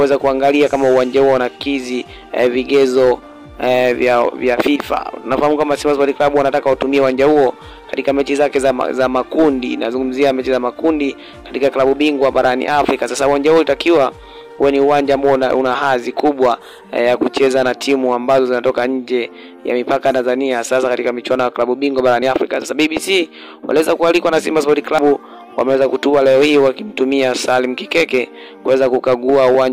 kuweza kuangalia kama uwanja huo unakidhi eh, vigezo eh, vya, vya FIFA. Tunafahamu kama Simba Sport Club wanataka watumie uwanja huo katika mechi zake za, za makundi, nazungumzia mechi za makundi katika klabu bingwa barani Afrika. Sasa uwanja huo itakiwa huwe ni uwanja ambao una, una hadhi kubwa eh, ya eh, kucheza na timu ambazo zinatoka nje ya mipaka Tanzania, sasa katika michuano ya klabu bingwa barani Afrika. Sasa BBC waliweza kualikwa na Simba Sport Club wameweza kutua leo hii wakimtumia Salim Kikeke kuweza kukagua uwanja